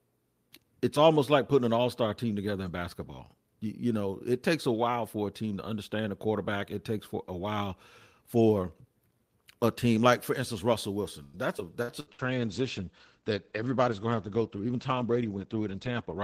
it's almost like putting an all star team together in basketball. You, you know, it takes a while for a team to understand a quarterback. It takes for a while for a team like, for instance, Russell Wilson. That's that's a transition that everybody's going to have to go through. Even Tom Brady went through it in Tampa,